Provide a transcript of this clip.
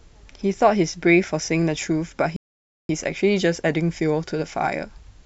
he thought he's brave for saying the truth but he's actually just adding fuel to the fire